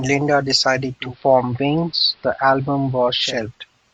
Linda decided to form Wings the album was shelved.